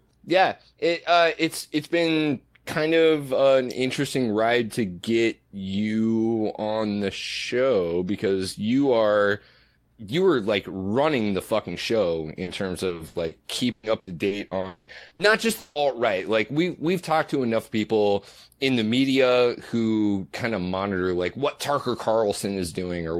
Yeah, it uh, it's it's been kind of an interesting ride to get you on the show because you are you were like running the fucking show in terms of like keeping up to date on not just alt right. Like we we've talked to enough people in the media who kind of monitor like what Tucker Carlson is doing or